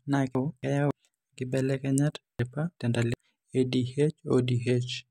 naa keyau inkibelekenyat tentalipa eDHODH.